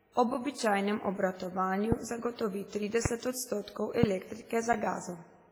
Ob običajnem obratovanju zagotovi trideset odstotkov elektrike za Gazo.